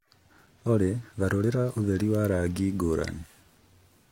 Olly garũrĩra ũtheri wa rangi ngũrani